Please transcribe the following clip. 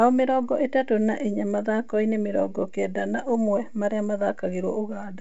mĩrongo ĩtatũ na ĩnya mathako-inĩ mĩrongo kenda na ũmwe marĩa mathakagĩrwo Ũganda.